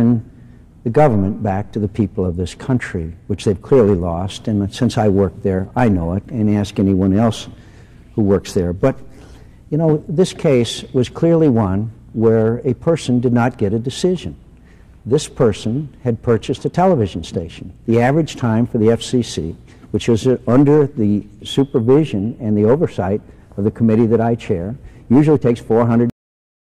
the government back to the people of this country, which they've clearly lost. And since I work there, I know it, and ask anyone else who works there. But you know, this case was clearly one where a person did not get a decision. This person had purchased a television station. The average time for the FCC, which is under the supervision and the oversight of the committee that I chair, usually takes 418